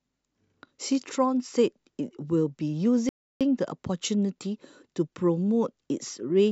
Citroen said it will be using the opportunity to promote its range